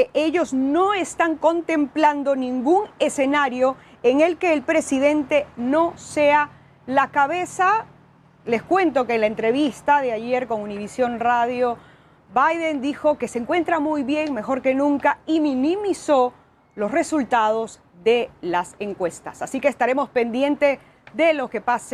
ellos no están contemplando ningún escenario en el que el presidente no sea la cabeza les cuento que en la entrevista de ayer con Univisión Radio, Biden dijo que se encuentra muy bien, mejor que nunca, y minimizó los resultados de las encuestas. Así que estaremos pendientes de lo que